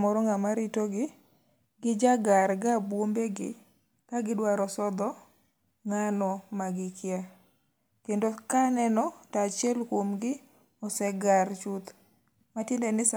samoro ngáma ritogi, gija garga buombegi, ka gidwaro sodho ngáno ma gi kia. Kendo ka aneno, to achiel kuom gi osegar chuth. Matiende ni